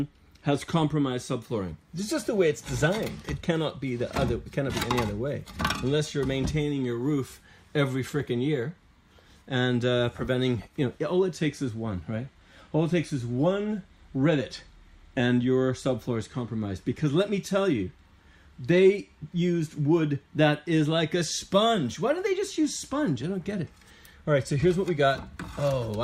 has compromised subflooring. It's just the way it's designed. It cannot be the other. It cannot be any other way, unless you're maintaining your roof every freaking year and uh, preventing, you know, all it takes is one, right? All it takes is one Reddit and your subfloor is compromised. Because let me tell you, they used wood that is like a sponge. Why don't they just use sponge? I don't get it. All right, so here's what we got. Oh,